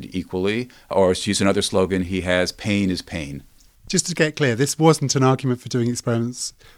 equally, or to use another slogan he has, pain is pain. Just to get clear, this wasn't an argument for doing experiments